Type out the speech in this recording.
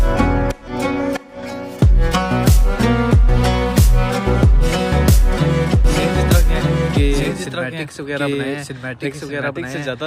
हैं कि सिनेमैटिक्स वगैरह बनाए हैं लेकिन सिनेमैटिक से ज़्यादा